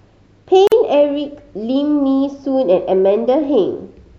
Paine Eric Lim Nee Soon and Amanda Heng